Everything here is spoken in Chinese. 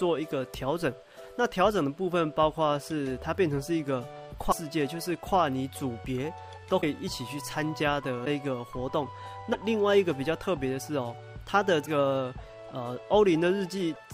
做一个调整。那调整的部分包括是它变成是一个跨世界，就是跨你组别都以一起去参加的这个活动。那另外一个比较特别的是哦，它的个呃欧林的日记，